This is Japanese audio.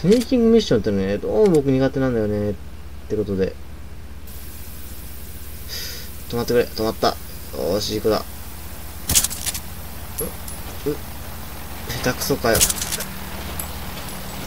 ネーキングミッションってねどうも僕苦手なんだよねってことで止まってくれ止まったおーしいくだうう下手くそかよ